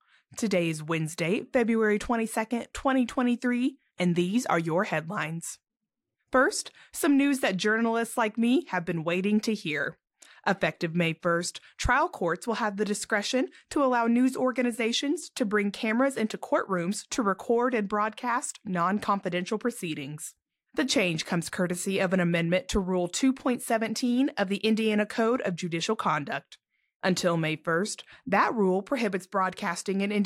Today is Wednesday, February 22nd, 2023, and these are your headlines. First, some news that journalists like me have been waiting to hear. Effective May 1st, trial courts will have the discretion to allow news organizations to bring cameras into courtrooms to record and broadcast non confidential proceedings. The change comes courtesy of an amendment to Rule 2.17 of the Indiana Code of Judicial Conduct. Until May 1st, that rule prohibits broadcasting in